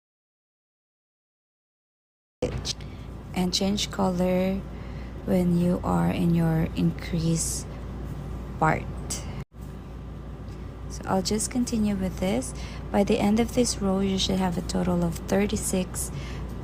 stitch and change color when you are in your increase part I'll just continue with this by the end of this row you should have a total of 36